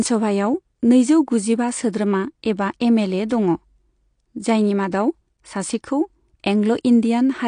बिधानसभायाव नैजौ गुजिबा सोद्रोमा एबा एमएलए दङ, जायनि मादाव सासेखौ एंग्ल' इन्दियान